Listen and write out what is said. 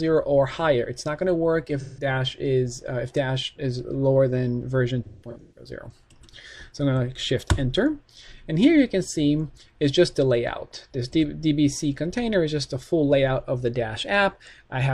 or higher. It's not going to work if dash is uh, if dash is lower than version 2.00. So I'm going to shift enter. And here you can see is just the layout. This DBC container is just the full layout of the Dash app. I have